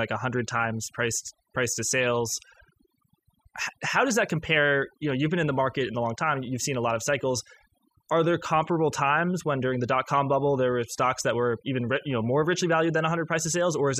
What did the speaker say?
like 100 times price price to sales. how does that compare? You know, you've been in the market in a long time. You've seen a lot of cycles. Are there comparable times when during the dot com bubble there were stocks that were even you know more richly valued than 100 price to sales, or is